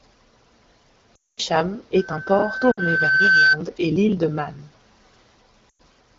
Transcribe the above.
Heysham est un port tourné vers l'Irlande et l'île de Man.